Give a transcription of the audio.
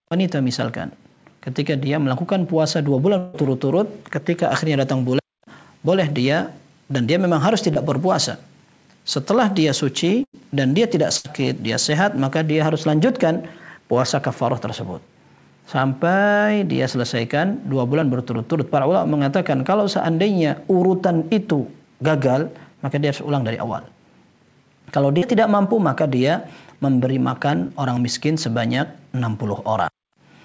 wanita misalkan ketika dia melakukan puasa dua bulan berturut-turut ketika akhirnya datang bulan boleh dia dan dia memang harus tidak berpuasa. Setelah dia suci dan dia tidak sakit, dia sehat, maka dia harus lanjutkan puasa kafarah tersebut. Sampai dia selesaikan dua bulan berturut-turut. Para ulama mengatakan kalau seandainya urutan itu gagal, maka dia harus ulang dari awal. Kalau dia tidak mampu, maka dia memberi makan orang miskin sebanyak 60 orang.